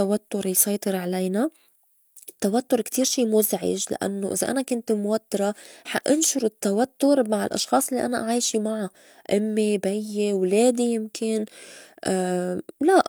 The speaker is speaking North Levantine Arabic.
التوتُّر يسيطر علينا التوتّر كتير شي كتير مُزعج لأنّو إذا أنا كنت موتْرة حا إنشُر التوتُّر مع الأشخاص الّي أنا عايشة معا أمّي، بيي، ولادي يمكن لأ